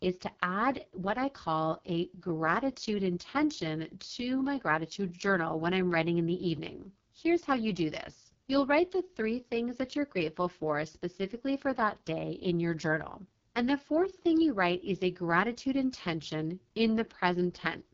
is to add what I call a gratitude intention to my gratitude journal when I'm writing in the evening. Here's how you do this you'll write the three things that you're grateful for specifically for that day in your journal. And the fourth thing you write is a gratitude intention in the present tense.